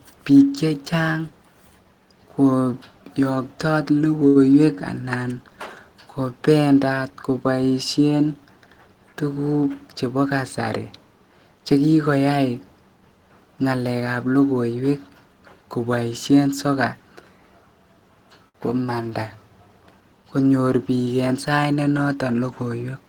biik chechang koyokto lokoiwek anan kobendat koboishen tukuk chebo kasari chekikoyai ngalekab lokoiwek koboishen sokat komanda konyor biik en sait nenoton lokoiwek